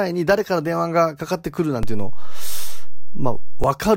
前に誰から電話がかかってくるなんていうのを、まあ、わか